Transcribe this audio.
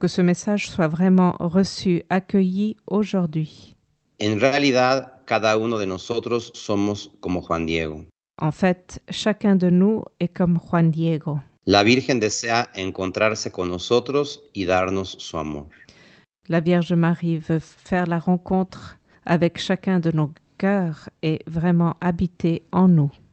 que ce message soit vraiment reçu, accueilli aujourd'hui. En realidad, cada uno de nosotros somos como Juan Diego. En fait, chacun de nous est comme Juan Diego. La Virgen desea encontrarse con nosotros y darnos su amor. La Vierge Marie veut faire la rencontre avec chacun de nos cœurs et vraiment habiter en nous.